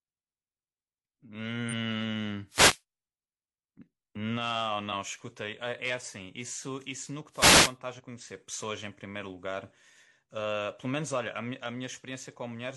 hum. Não, não, escutei. É é assim, isso, isso no que toca quando estás a conhecer pessoas em primeiro lugar. ah, pelo menos, olha, a, mi- a minha experiência com mulheres